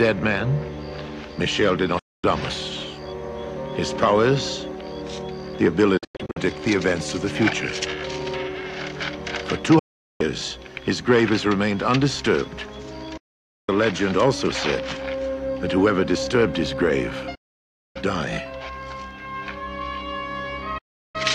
dead man, Michel de Nostradamus. His powers, the ability to predict the events of the future. For 200 years, his grave has remained undisturbed the legend also said that whoever disturbed his grave die.